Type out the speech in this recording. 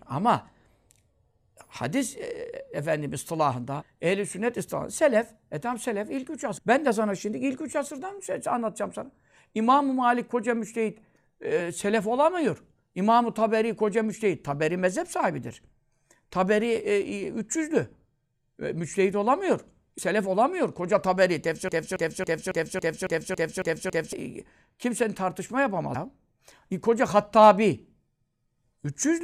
Ama hadis e, efendimiz ıstılahında ehli sünnet ıstılahında selef, e tam selef ilk üç asır. Ben de sana şimdi ilk üç asırdan şey anlatacağım sana. İmam-ı Malik koca müçtehit e, selef olamıyor. İmam-ı Taberi koca müçtehit. Taberi mezhep sahibidir. Taberi e, 300'lü. E, müçtehit olamıyor. selef olamıyor. Koca Taberi tefsir e, kimsenin tartışma yapamaz ya. E, koca Hattabi. 300'lü.